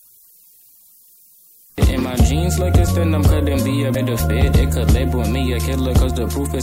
Seems like a stand couldn't be a better fit. It could label me a killer, cause the proof is